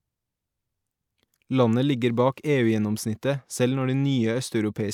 Landet ligger bak EU-gjennomsnittet, selv når de nye østeuropeiske